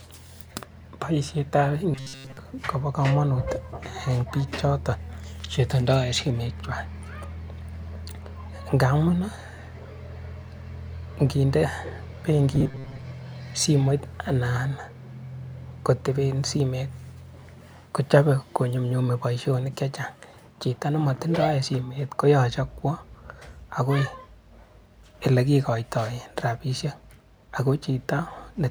Boishetab benkishek kobo komonut en biik choton chetindo en simoshekwak, ng'amuun ing'inde benkit simoit alaan koteben simoit kochobe konyumnyume boishonik chechang, chito nemotindo en simoit koyoche kwoo akoi olekikoitoen rabisnek akoo chito